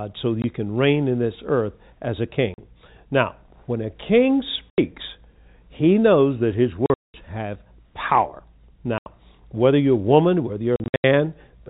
so you can reign in this earth as a king. Now, when a king speaks, he knows that his words have power. Now, whether you're a woman, whether you're a man,